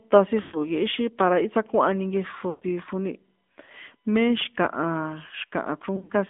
ṭa sin xro̱yé ixin para í tsákohya ninkexro tsixroni, mé xi̱kaha xi̱kaha chronka